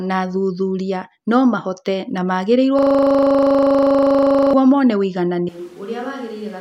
na athuthuria no mahote na magĩrĩirũo nĩguo mone ũigananĩru ũrĩa wagĩrĩire